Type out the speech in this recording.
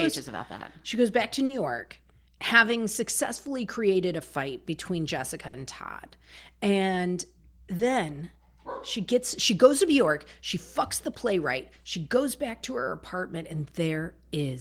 pages about that. She goes back to New York having successfully created a fight between Jessica and Todd. And then she gets she goes to Bjork, she fucks the playwright, she goes back to her apartment and there is